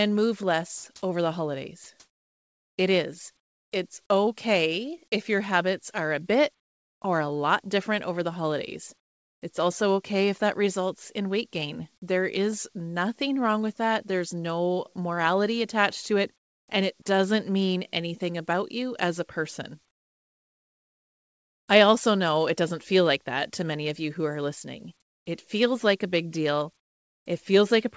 and move less over the holidays. It is it's okay if your habits are a bit or a lot different over the holidays. It's also okay if that results in weight gain. There is nothing wrong with that. There's no morality attached to it, and it doesn't mean anything about you as a person. I also know it doesn't feel like that to many of you who are listening. It feels like a big deal it feels like a